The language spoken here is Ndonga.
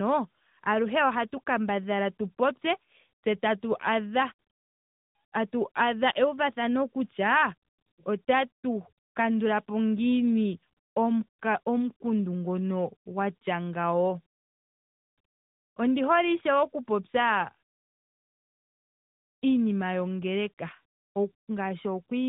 aluhe ohatu kambadhala tu popye. tse tatu adha tatu adha euvathano kutya otatu kandulapo ngiini omu- omukundu ngono gwa tya ngawo. Ondi hole ishewe oku popya iinima yongeleka. oku- ngaashi oku